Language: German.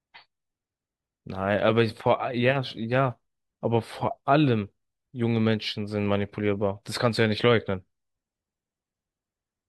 nein, aber ich- vor, ja, ja, aber vor allem junge Menschen sind manipulierbar. Das kannst du ja nicht leugnen.